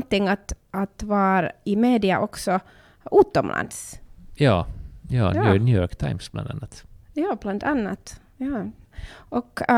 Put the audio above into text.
någonting att, att vara i media också utomlands. Ja, ja, ja. New York Times bland annat. Ja, bland annat. Ja. Och